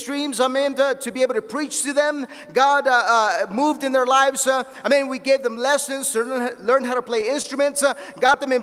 extremes, I mean, to be able to preach to them. God uh, uh, moved in their lives. Uh, I mean, we gave them lessons, learned how to play instruments, uh, got them